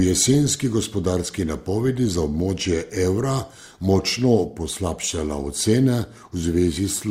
jesenski gospodarski napovedi za območje evra močno poslabšala ocene v zvezi s